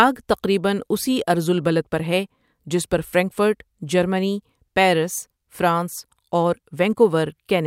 تقریباً اسی عرض البلد پر ہے جس پر فرینکفرٹ، جرمنی، پیرس، فرانس، اور وینکوور، کینیڈا